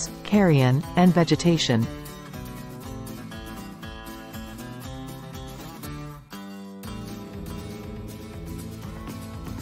carrion, and vegetation.